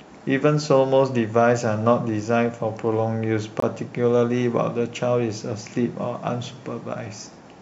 even so most devices are not designed for prolonged use particularly while the child is asleep or unsupervised